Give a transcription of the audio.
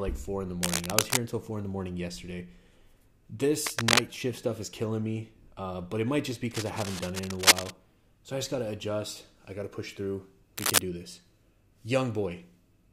like four in the morning. I was here until four in the morning yesterday. This night shift stuff is killing me, uh, but it might just be because I haven't done it in a while. So I just gotta adjust. I gotta push through. We can do this. Young boy,